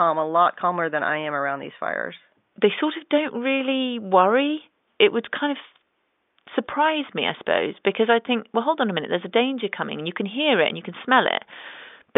calm, a lot calmer than I am around these fires. They sort of don't really worry. It would kind of surprised me, I suppose, because I think, well, hold on a minute, there's a danger coming and you can hear it and you can smell it,